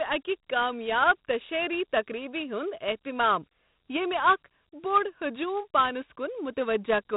اکہِ کامیاب تشہیری تقریبہ ہنٛد اہتمام ییٚمہِ اکھ بوٚڑ ہجوم پانس کن متوجہ